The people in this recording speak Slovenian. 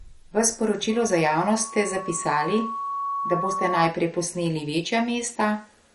V sporočilu za javnost ste zapisali, da boste najprej posneli večja mesta,